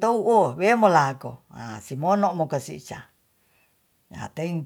intou o wemolako ha simono moke'si sya ha teng